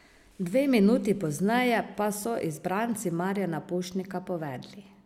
Dve minuti pozneje pa so izbranci Marjana Pušnika povedli.